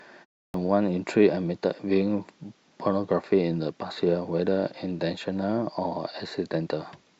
and one in three admitted viewing pornography in the past year whether intentional or accidental